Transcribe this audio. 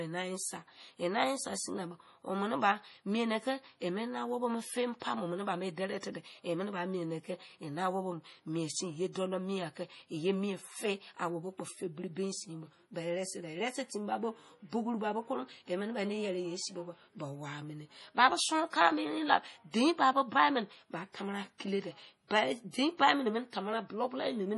answer, aniser sin ne me o mene ba mien ne ke ene wobo bo mofe mo paimo direct de emene ba mien ne ke ene wobo mo mien sin iye dolo mien ake iye mien fe awobo gbo fe bri be mo sin ba rese de. Rese timi ba bo buboru ba bo koro, emene ba ene yere iyobo se be ba uwu amune. Ba bo sonrun kere mo erin la me dein ba bo bi mene me, ba tamara kile de. Dein bi mene me, tamara bulou, bulou emene